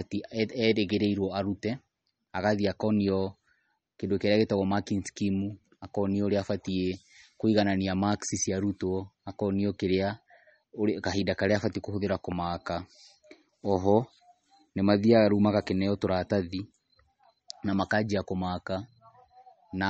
erĩgĩrĩirwo arute, agathiĩ akonio kĩndũ kĩrĩa gĩtagwo marking scheme, akonio ũrĩa abatiĩ kũiganania marks cia arutwo, akonio kĩrĩa, kahinda karĩa abataĩ kũhũthĩra kũmaaka. Oho, nĩ mathiaga rĩu magakĩneo tũratathi na makanjia kũmaaka